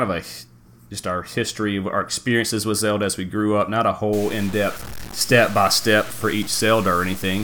of a just our history, our experiences with Zelda as we grew up. Not a whole in depth step by step for each Zelda or anything,